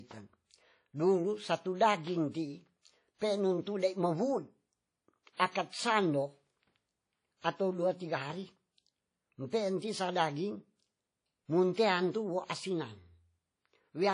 koitan dulu satu dagingti penontude momun akat sando atau dua tiga hari nteti sita daging munte antu whasinan